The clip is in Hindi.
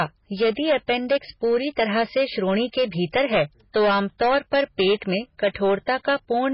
यदि ऐपेन्डिक्स पूरी तरह से श्रोणि के भीतर है, तो आमतौर पर पेट में कठोरता का पूर्ण